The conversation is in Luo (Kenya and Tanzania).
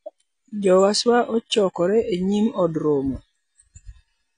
Jo-Warsaw ochokore e nyim Od Romo.